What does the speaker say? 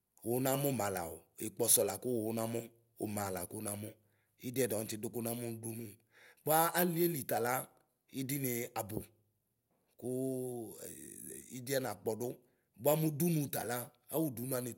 una muma lao akpɔsɔ la kuwunamu, uma la ku wu unamu; ididiɔni tsidu ku unamu nudu nu, buaa alieli tala idinii abu kuu ee idiɛni akpɔdu. Bua mudu nu tala, awudunu ani